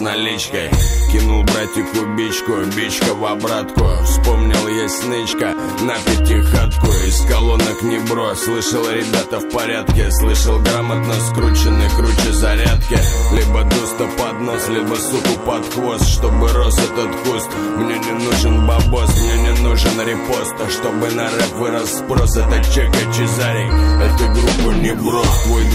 наличкой Кинул братику бичку, бичка в обратку Вспомнил я снычка на пятихатку Из колонок не бро, слышал ребята в порядке Слышал грамотно скручены круче зарядки либо дусто под нос Либо суку под хвост, чтобы рос этот куст Мне не нужен бабос, мне не нужен репост А чтобы на рэп вырос спрос, это Чека Чезарей Эту группу не брос Твой